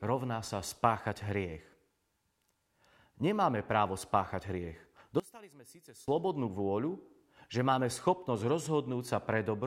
rovná sa spáchať hriech. Nemáme právo spáchať hriech. Dostali sme síce slobodnú vôľu, že máme schopnosť rozhodnúť sa pre dobro